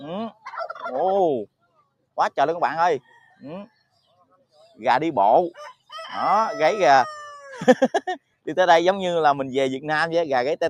oh, quá trời luôn các bạn ơi ừ. gà đi bộ đó gáy gà đi tới đây giống như là mình về Việt Nam với gà gáy te